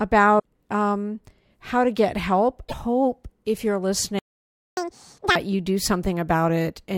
about um, how to get help, hope if you're listening that you do something about it